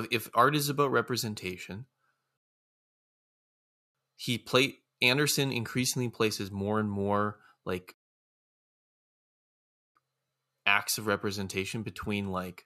if, if art is about representation, he play Anderson increasingly places more and more like acts of representation between like